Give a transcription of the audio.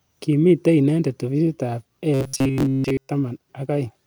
Kimitei inendet ofisit ab AFC kenyishek taman ak aek.